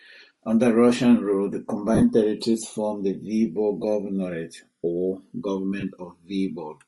Under Russian rule the combined territories formed the Vyborg Governorate, or Government of Vyborg.